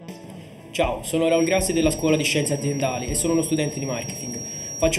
Ciao, sono Raul Grassi della Scuola di Scienze Aziendali e sono uno studente di marketing. Faccio